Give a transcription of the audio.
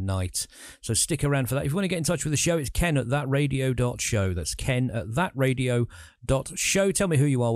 night. So stick around for that. If you want to get in touch with the show, it's ken at show. That's ken at show. Tell me who you are,